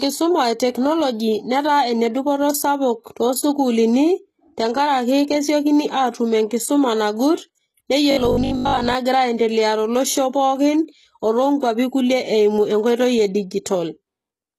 enkisuma e teknoloji netaa ene dupoto sapuk toosukuuluni tenkarake kesiokini atum enkisuma nagut neyiolouni imbaa naagira ae endelea tolosho pookin o toonkuapi kulie emu enkoitoi e digital.